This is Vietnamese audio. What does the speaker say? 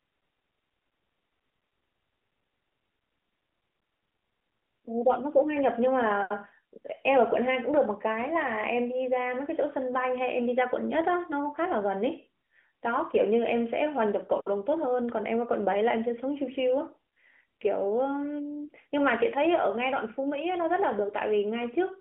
Ừ, bọn nó cũng hay nhập nhưng mà em ở quận 2 cũng được một cái là em đi ra mấy cái chỗ sân bay hay em đi ra quận nhất á nó khá là gần ý đó kiểu như em sẽ hòa nhập cộng đồng tốt hơn còn em ở quận 7 là em sẽ sống chill chill á kiểu um, nhưng mà chị thấy ở ngay đoạn Phú Mỹ á, nó rất là được tại vì ngay trước